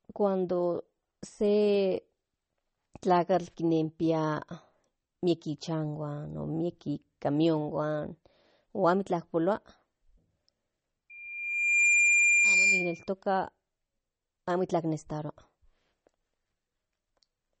cuando se tl**akatl nen pia miek ni chanhuan o miek kamionhuan amikla polua amo nineltoka amikla necesitarua